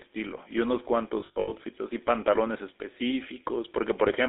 estilo y unos cuantos outfits, así pantalones específicos, porque por